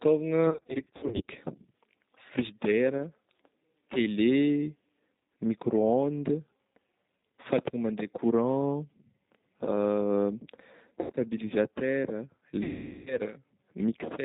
fitaovagna elektrônika frizidera, tele, micro-onde, fatagna mandeha courant stablizatera, lektera, mixera,